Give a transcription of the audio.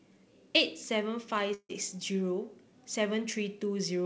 eight seven five six zero seven three two zero